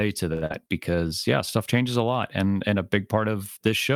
to that because yeah, stuff changes a lot. And and a big part of this show